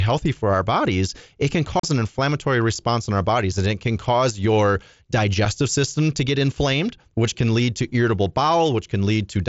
healthy for our bodies, it can cause an inflammatory response in our bodies and it can cause your digestive system to get inflamed, which can lead to irritable bowel, which can lead to